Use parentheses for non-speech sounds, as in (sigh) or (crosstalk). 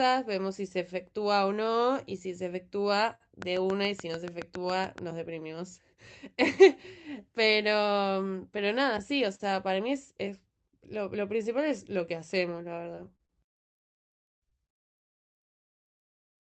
vemos si se efectúa o no, y si se efectúa de una, y si no se efectúa, nos deprimimos. (laughs) Pero, pero nada, sí, o sea, para mí es, es lo, lo principal es lo que hacemos, la verdad.